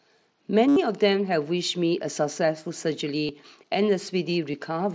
many of them have wish me a successful surgery and a speedy recovery